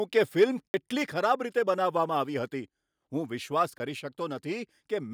કે ફિલ્મ કેટલી ખરાબ રીતે બનાવવામાં આવી હતી. હું વિશ્વાસ કરી શકતો નથી કે